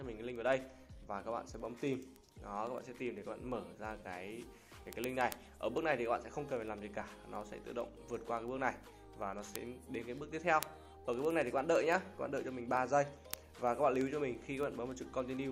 mình cái link vào đây và các bạn sẽ bấm tìm đó các bạn sẽ tìm để các bạn mở ra cái cái, cái link này ở bước này thì các bạn sẽ không cần phải làm gì cả nó sẽ tự động vượt qua cái bước này và nó sẽ đến cái bước tiếp theo ở cái bước này thì các bạn đợi nhá các bạn đợi cho mình 3 giây và các bạn lưu cho mình khi các bạn bấm vào chữ continue